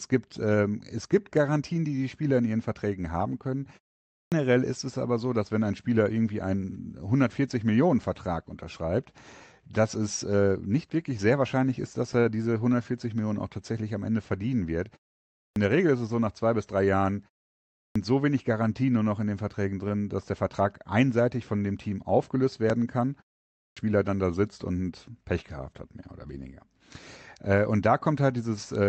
gibt, ähm, es gibt Garantien, die die Spieler in ihren Verträgen haben können. Generell ist es aber so, dass wenn ein Spieler irgendwie einen 140 Millionen Vertrag unterschreibt, dass es äh, nicht wirklich sehr wahrscheinlich ist, dass er diese 140 Millionen auch tatsächlich am Ende verdienen wird. in der Regel ist es so, nach zwei bis drei Jahren äh, sind so wenig Garantien nur noch in den Verträgen drin, dass der Vertrag einseitig von dem Team aufgelöst werden kann Spieler dann da sitzt und Pech gehabt hat, mehr oder weniger. Äh, und da kommt halt dieses äh,